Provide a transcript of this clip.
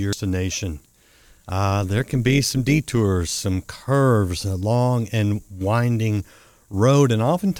your destination. Uh, there can be some detours, some curves, a long and winding road, and